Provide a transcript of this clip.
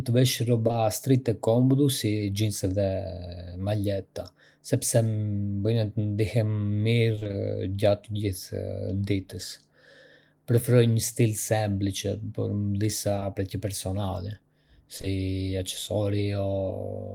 të vesh rroba street e komodu, si xhinse dhe bluza, sepse më bëjnë të ndihem mirë gjatë gjithë ditës. Preferoj një stil semplice, por me disa prekje personale, si aksesorë